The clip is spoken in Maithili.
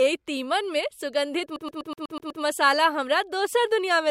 एहि तीमन मे सुगन्धित मसाला हमरा दोसर दुनियामे